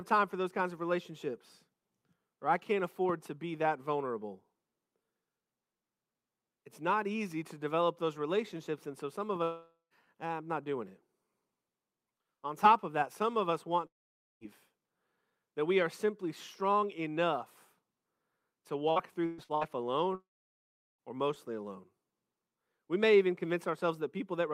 time for those kinds of relationships, or I can't afford to be that vulnerable. It's not easy to develop those relationships, and so some of eh, I'm not doing it. On top of that, some of us want that we are simply strong enough to walk through this life alone or mostly alone. We may even convince ourselves that people that